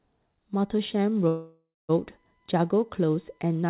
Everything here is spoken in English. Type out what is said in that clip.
Martlesham Road Jago Close and Nanyang